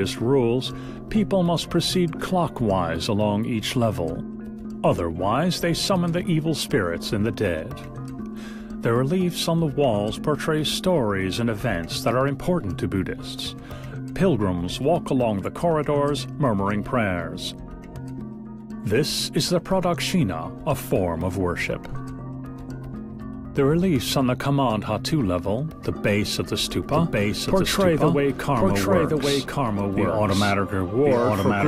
rules, people must proceed clockwise along each level. Otherwise, they summon the evil spirits and the dead. The reliefs on the walls portray stories and events that are important to Buddhists pilgrims walk along the corridors murmuring prayers. This is the Pradakshina, a form of worship. The reliefs on the Kamadhatu level, the base of the stupa, portray the way karma works the automatic reward for good